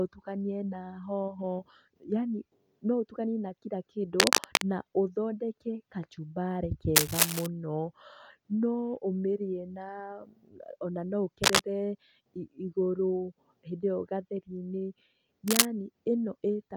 utukanie na hoho yaani no ũtukanie na kila kĩndũ na ũthondeke kachumbari kega mũno. No ũmĩrie na ona no ũkerere igũrũ hĩndĩ ĩyo gatheri-inĩ yaani ĩno ĩtagwo